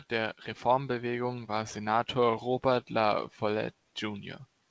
der Reformbewegung war Senator Robert La Follette Jr.